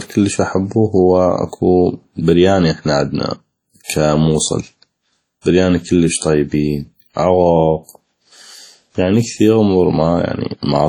كلش احبو هو اكو برياني احنا عدنا ك موصل برياني كلش طيبي عغوق يعني كثيغ امور ما